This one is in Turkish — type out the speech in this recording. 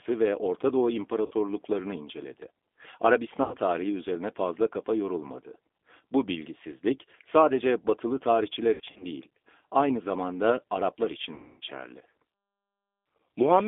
ve Orta Doğu imparatorluklarını inceledi. Arabistan tarihi üzerine fazla kafa yorulmadı. Bu bilgisizlik sadece batılı tarihçiler için değil, aynı zamanda Araplar için geçerli. Muhammed